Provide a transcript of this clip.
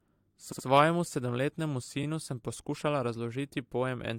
Svojemu sedemletnemu sinu sem poskušala razložiti pojem